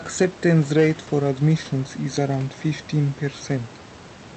acceptance rate for admissions is around fifteen percent.